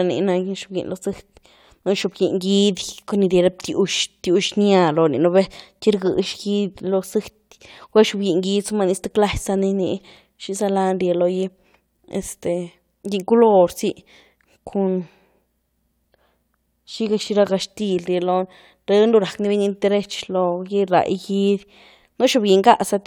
ni na xob-giny lo zëty, nú xob-giny giidy, cun ni rie ra btiwx, btiwx xnya loony, nú vez, txy rgx giy lo zëty, gulá xob-giny gidy, zomën nii ztë clazy za ni ní, ¿xini za lani rye lo’gy?, este giny color zy, cun xigazy xi’rá getxtyl rye lony, rëeny rú rack ni, bëyni derech loogi rai gudy, nú xob-giny ngá za